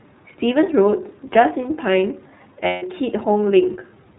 Stevens Road Just Inn Pine and Keat Hong Link